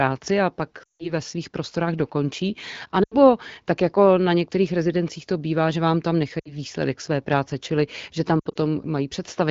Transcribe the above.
práci a pak ve svých prostorách dokončí. A nebo tak jako na některých rezidencích to bývá, že vám tam nechají výsledek své práce, čili že tam potom mají představení